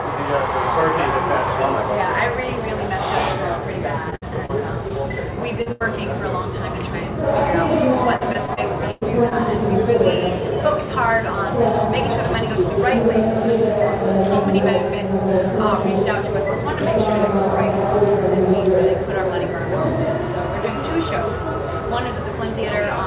Yeah, Irene really messed up the world pretty bad. Um, we've been working for a long time to try and figure out what the best way would be to do that. And we really focused hard on making sure the money goes to the right places first So many benefits uh, reached out to us, we want to make sure that it was the right one. And we really put our money where our mouth is. So we're doing two shows. One is at the Flynn Theater on